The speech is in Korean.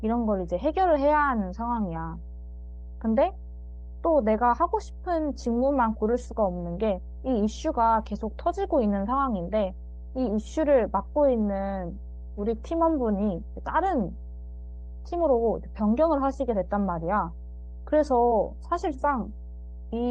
이런 걸 이제 해결을 해야 하는 상황이야. 근데 또 내가 하고 싶은 직무만 고를 수가 없는 게 이 이슈가 계속 터지고 있는 상황인데 이 이슈를 맡고 있는 우리 팀원분이 다른 팀으로 변경을 하시게 됐단 말이야. 그래서 사실상